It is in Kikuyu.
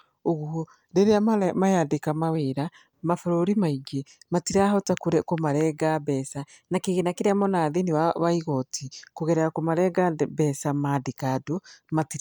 ũguo rĩrĩa meyandĩka ma wĩra mabũrũri maingĩ matirahota kũmarenga mbeca na kĩgĩna kĩrĩa monaga thĩiniĩ wa igoti kũgerera kũmarenga mbeca mandĩka andũ